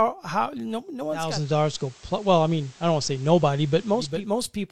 how? No no one's got thousands of dollars to go. Pl- well, I mean, I don't want to say nobody, but most people